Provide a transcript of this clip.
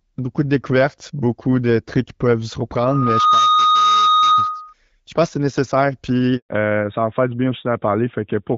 beaucoup de découvertes, beaucoup de trucs qui peuvent reprendre, mais je pense que c'est, je pense c'est nécessaire, puis euh, ça en fait du bien aussi d'en parler, fait que pourquoi